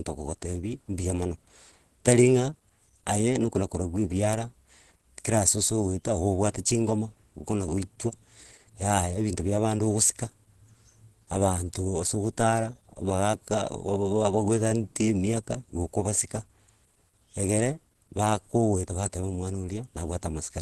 ogogotebia mbuya mono. Tari ng'a, aye nokona korogwa ebiara, kera ase ase goobwate chingoma okona goitwa, yaya ebinto bia abande ogosika, abanto ase ogotara, abagaka bababo bagoeganetie emiaka igo okobasika, egere bakoeta bateba omwana oria nabwate amasikani.